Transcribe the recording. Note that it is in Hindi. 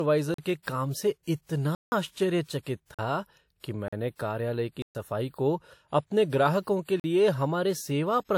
सुपरवाइज़र के काम से इतना आश्चर्यचकित था कि मैंने कार्यालय की सफ़ाई को अपने ग्राहकों के लिए हमारे सेवा